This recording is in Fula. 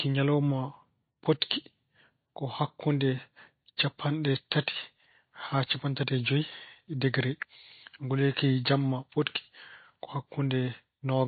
ñalawma potki ko hakkunde capanɗe tati haa capanɗe tati e joyi degere. Nguleeki jamma fotki ko hakkunde noogaas